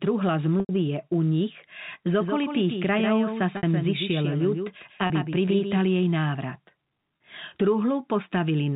truhla zmluvy je u nich, z okolitých krajov sa sem zišiel ľud, aby privítali jej návrat. Truhlu postavili